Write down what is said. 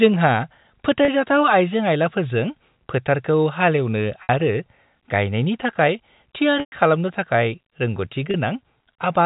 जोंहा फोथायजाथाव आइजें-आइलाफोरजों फोथारखौ हाल एवनो आरो गायनायनि थाखाय थियारि खालामनो थाखाय रोंग'थिगोनां